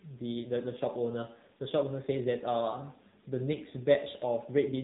the the the shop owner the shop owner says that uh the next batch of red bean